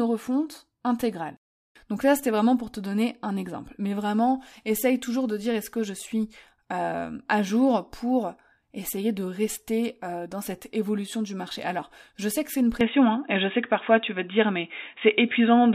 refonte intégrale. Donc là, c'était vraiment pour te donner un exemple. Mais vraiment, essaye toujours de dire est-ce que je suis euh, à jour pour essayer de rester euh, dans cette évolution du marché. Alors, je sais que c'est une pression, hein, et je sais que parfois tu vas te dire, mais c'est épuisant de